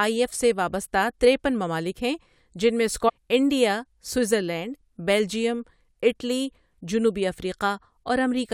آئی F سے وابستہ تِریپن ممالک ہیں، جن میں Scott India, Switzerland, Belgium, Italy, جنوبی افریقہ اور امریکہ